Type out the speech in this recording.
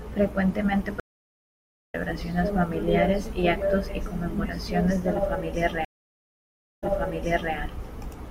Frecuentemente celebraciones familiares y actos y conmemoraciones de la familia real.